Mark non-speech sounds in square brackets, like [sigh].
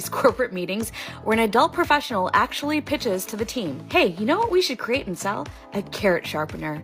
[laughs] corporate meetings where an adult professional actually pitches to the team hey, you know what we should create and sell? A carrot sharpener